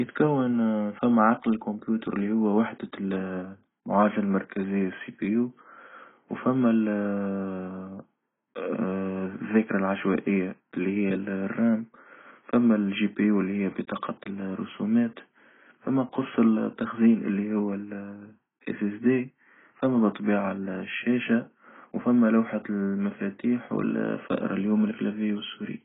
يتكون فما عقل الكمبيوتر اللي هو وحدة المعالجة المركزية السي بي يو، وفما الذاكرة العشوائية اللي هي الرام فما الجي بي واللي هي بطاقة الرسومات، فما قرص التخزين اللي هو ال اس اس دي فما بالطبيعة الشاشة، وفما لوحة المفاتيح والفأرة اليوم الكلافيو سوري.